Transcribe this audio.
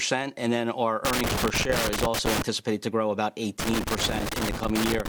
10%. And then our earnings per share is also anticipated to grow about 18% in the coming year.